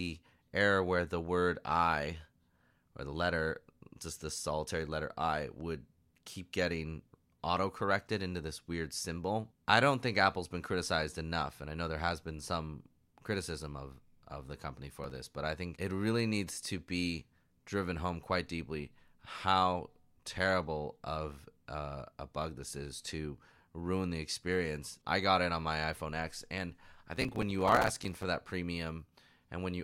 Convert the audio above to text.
the error where the word I or the letter, just the solitary letter I, would keep getting auto corrected into this weird symbol. I don't think Apple's been criticized enough, and I know there has been some criticism of of the company for this, but I think it really needs to be driven home quite deeply how terrible of uh, a bug this is to ruin the experience. I got it on my iPhone X, and I think when you are asking for that premium and when you